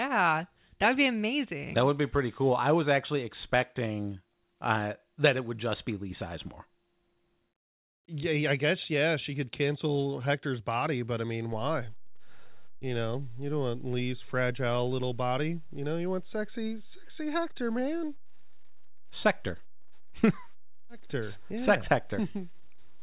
yeah. That would be amazing. That would be pretty cool. I was actually expecting uh, that it would just be Lee Sizemore. Yeah, I guess yeah, she could cancel Hector's body, but I mean, why? You know, you don't want Lee's fragile little body. You know, you want sexy, sexy Hector, man. Sector. Hector. Yeah. Sex Hector.